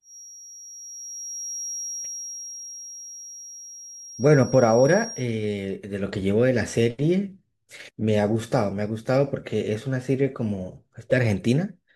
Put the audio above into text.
Bueno, por ahora, eh, de lo que llevo de la serie, me ha gustado, me ha gustado porque es una serie como, es de Argentina,